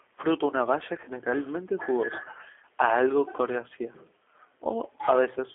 Fruto una baya generalmente jugosa a algo coriácea o a veces